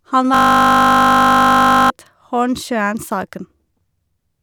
Han var Hornsjøen-saken.